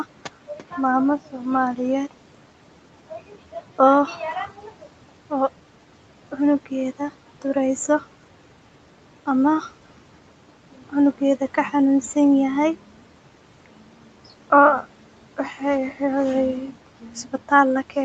mama somaliyed oo cunugeeda hayso amah cunugeda kaxanunsan yaxay oo hospital lakeene